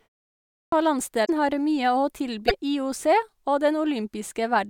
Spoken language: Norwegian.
og landsdelen har mye å tilby IOC og den olympiske